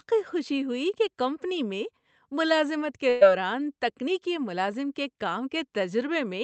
واقعی خوشی ہوئی کہ کمپنی میں ملازمت کے دوران تکنیکی ملازم کے کام کے تجربے میں